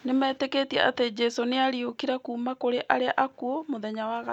Nĩmetĩkĩtie atĩ Jesũ nĩ aariũkire kuuma kũrĩ arĩa akuũ mũthenya wa